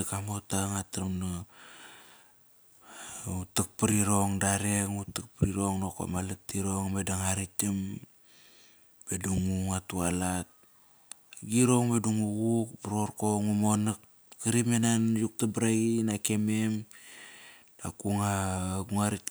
mota, ngua tram ngutak parirong davek ngu tak prirong ama latirong. Meda ngua raktam, meda ngua tualat, agirong, meda nguquk ba rorko ngu monak, qari be nan yuktam baraqi inak e mem, gua rakt